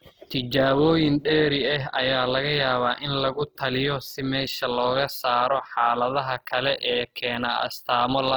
Tijaabooyin dheeri ah ayaa laga yaabaa in lagu taliyo si meesha looga saaro xaaladaha kale ee keena astaamo la